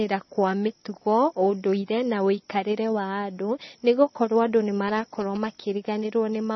kwa mĩtugo, ũndũire na ũikarĩre wa andũ, nĩgũkorwo andũ nĩmarakorwo makĩriganĩrwo nĩ